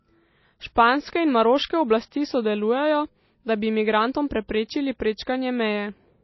Španske in maroške oblasti sodelujejo, da bi migrantom preprečili prečkanje meje.